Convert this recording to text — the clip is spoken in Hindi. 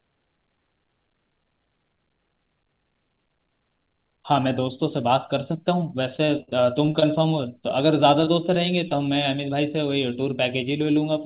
हाँ मैं दोस्तों से बात कर सकता हूँ वैसे अ, तुम कंफर्म हो तो अगर ज़्यादा दोस्त रहेंगे तो हम मैं अमित भाई से वही टूर पैकेज ही ले लूंगा